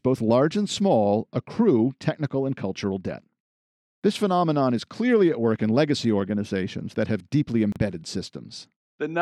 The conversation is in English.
both large and small accrue technical and cultural debt this phenomenon is clearly at work in legacy organizations that have deeply embedded systems the